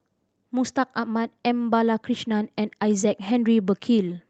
Mustaq Ahmad M Balakrishnan and Isaac Henry Burkill